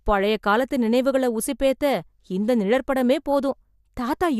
பழைய காலத்து நினைவுகள உசுப்பேத்த இந்த நிழற்படமே போதும், தாத்தா